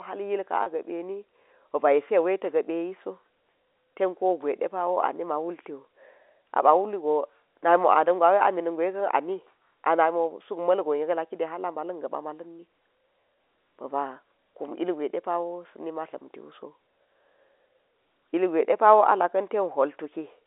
hal yilka ga̱ be ni bi ba yisiso bi bayise wai ta̱ ga̱ beyi so ten ko gwe depawo ani ma wulti wu namo a da̱nkwawe ko, amini gwe kan ani, anamo suk malgon yek laade hal a bala̱n ga̱ba̱ malami ba̱ ba kum ilgwe depawo sa̱ nima dla tiwu so, ilgwe depawo a laka̱n ten hwol tuki